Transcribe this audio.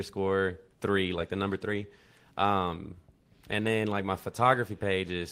underscore three, like the number three. Um, and then like my photography page is